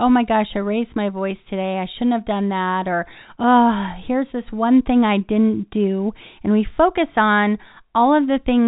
oh my gosh, I raised my voice today. I shouldn't have done that. Or, oh, here's this one thing I didn't do. And we focus on all of the things